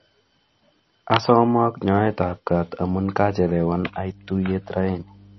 Asomok nyoet ap kaat amun kaachelewan ait tuyet raini